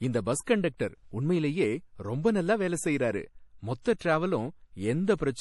இந்த bus conductor உண்மையிலயே ரொம்ப நல்லா வேலை செய்யறாரு, மொத்த டிராவலும் எந்தப்